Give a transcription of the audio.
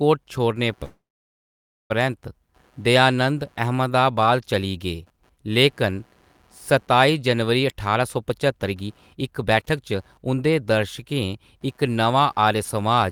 छोड़ने परैंत्त, दयानंद अहमदाबाद चली गे, लेकन सताई जनवरी ठारां सौ पच्हत्तर गी इक बैठक च उं'दे दर्शकें इक नमां आर्य समाज